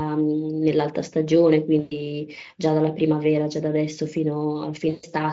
nell'alta stagione, quindi già dalla primavera, già da adesso fino a fine estate